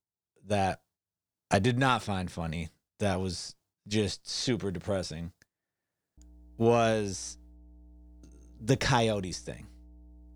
that I did not find funny, that was just super depressing, was the coyotes thing.